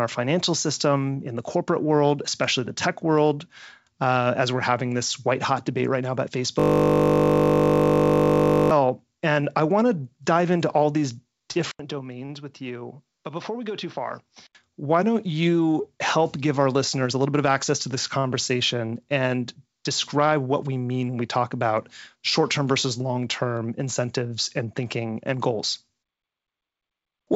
our financial system, in the corporate world, especially the tech world, uh, as we're having this white hot debate right now about Facebook. well. And I want to dive into all these different domains with you. But before we go too far, why don't you help give our listeners a little bit of access to this conversation and describe what we mean when we talk about short term versus long term incentives and thinking and goals?